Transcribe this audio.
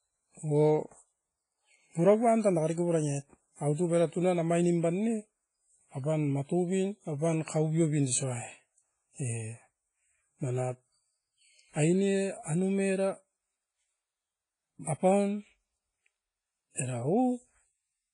O pura paun tamariku puraniet autubera tunan amainim bain ne akaun matubin evaun kauviobin isoa-e. Manap aini-e anum era apaun era-u